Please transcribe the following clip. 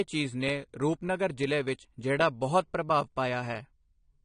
ਚੀਜ਼ ਨੇ ਰੂਪਨਗਰ ਜ਼ਿਲ੍ਹੇ ਵਿੱਚ ਜਿਹੜਾ ਬਹੁਤ ਪ੍ਰਭਾਵ ਪਾਇਆ ਹੈ।